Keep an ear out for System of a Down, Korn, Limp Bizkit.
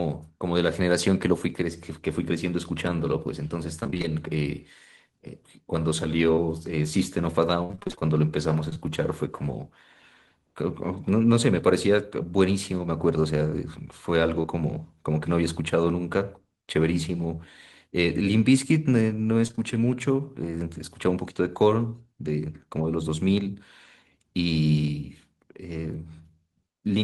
como, como de la generación que lo fui cre- que, que fui creciendo escuchándolo, pues entonces también eh, eh, cuando salió eh, System of a Down, pues cuando lo empezamos a escuchar fue como, co- co- no, no sé, me parecía buenísimo, me acuerdo, o sea, eh, fue algo como, como que no había escuchado nunca, chéverísimo. Eh, Limp Bizkit eh, no escuché mucho, eh, escuchaba un poquito de Korn, de, como de los 2000 y... eh,